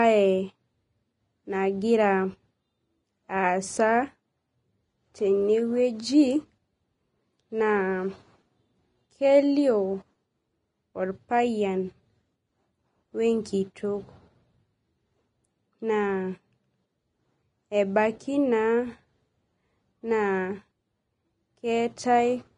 embaye aasa tenewueji naa kelioo orpayian o enkitok naa ebaiki naa naa keetai